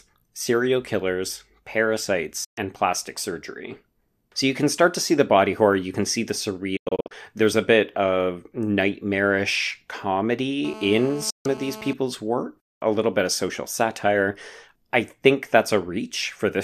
serial killers, parasites, and plastic surgery. So you can start to see the body horror, you can see the surreal. There's a bit of nightmarish comedy in some of these people's work, a little bit of social satire. I think that's a reach for this